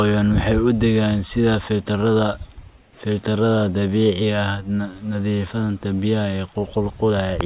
qoyan waxay u adeegaan sida filtarrada dabiiciga ah, nadiifinta biyaha ku qulqulaya